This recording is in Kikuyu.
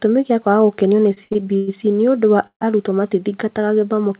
Gĩtũmi gĩa kwaga gũkenio nĩ CBC nĩ ũndũ arutwo matithingataga gĩthomo